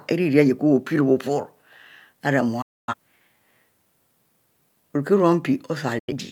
irieh ari yewu pie mu orieh rumi mpie osule ijie,